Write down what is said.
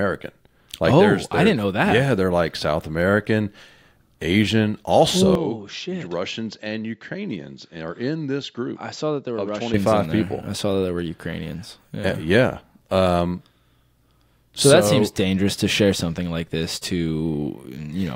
American. Like oh, there's, I didn't know that. Yeah, they're like South American. Asian, also Russians and Ukrainians are in this group. I saw that there were Russians 25 people. I saw that there were Ukrainians. Uh, yeah. Uh, yeah. Um, so, so, that seems dangerous to share something like this to, you know,